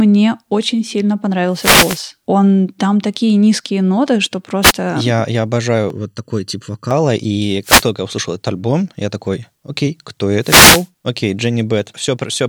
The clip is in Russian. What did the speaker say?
Мне очень сильно понравился голос. Он там такие низкие ноты, что просто... Я, я обожаю вот такой тип вокала, и как только я услышал этот альбом, я такой, окей, кто это пел? Окей, Дженни Бет, все, все